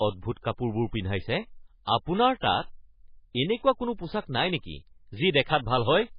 অদ্ভুত কাপোৰবোৰ পিন্ধাইছে? আপোনাৰ তাত এনেকুৱা কোনো পোছাক নাই নেকি যি দেখাত ভাল হয়?